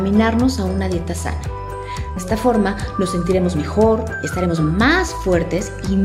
encaminarnos a una dieta sana. esta forma nos sentiremos mejor, estaremos más fuertes y